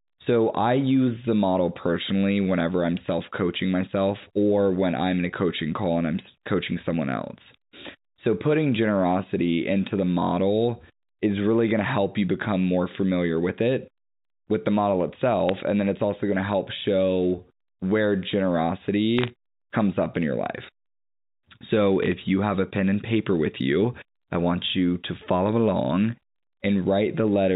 So I use the model personally whenever I'm self coaching myself or when I'm in a coaching call and I'm coaching someone else. So putting generosity into the model is really going to help you become more familiar with it, with the model itself. And then it's also going to help show where generosity comes up in your life. So if you have a pen and paper with you, I want you to follow along and write the